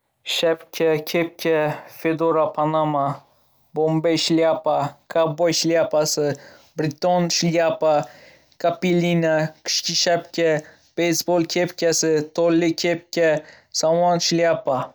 Shapka, kepka, fedora, panama, bo‘mbey shlyapa, kovboy shlyapasi, breton shlyapa, kapelina, qishki shapka, beysbol kepkasi, to‘rli kepka, somon shlyapa.